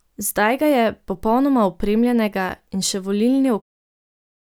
Zdaj ga je, popolnoma opremljenega, in še volilni okraj zraven,